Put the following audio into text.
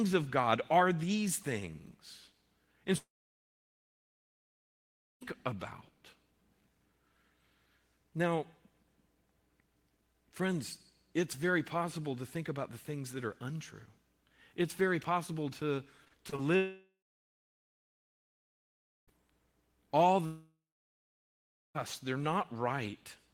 of God are these things. And about. Now, friends, it's very possible to think about the things that are untrue. It's very possible to, to live all the just, they're not right,